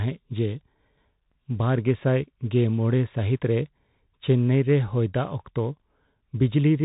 ᱛᱟᱦᱮᱸᱜ ᱡᱮ ᱒᱐᱑᱕ ᱥᱟᱹᱦᱤᱛ ᱨᱮ ᱪᱮᱱᱱᱟᱭ ᱨᱮ ᱦᱚᱭᱫᱟᱜ ᱚᱠᱛᱚ ᱵᱤᱡᱽᱞᱤ